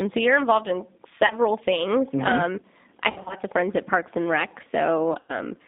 So you're involved in several things. Mm-hmm. Um, I have lots of friends at Parks and Rec, so um,